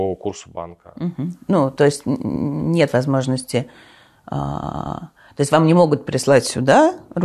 курсу банка. Угу. Ну, то есть нет возможности... А, то есть вам не могут прислать сюда